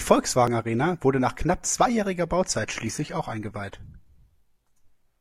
Volkswagen-Arena wurde nach knapp zweijähriger Bauzeit schließlich auch eingeweiht.